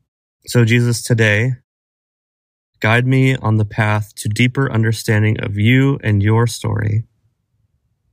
So, Jesus, today, guide me on the path to deeper understanding of you and your story,